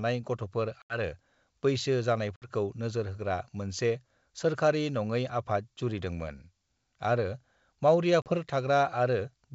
जानाय गथ'फोर आरो बैसो जानायफोरखौ नोजोर होग्रा मोनसे सोरखारि नङै आफाद जुरिदोंमोन, आरो मावरियाफोर थाग्रा आरो